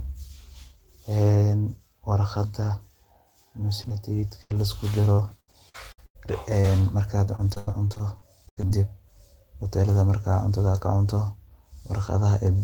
warkhada mise tikitka luskujaro marka aad cuntada cunto kadib hoteelada marka cuntada ka cunto warqadaha